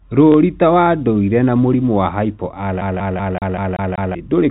Rũũri ta wa nduire na mũrimũ wa hypoallergy ndũrĩ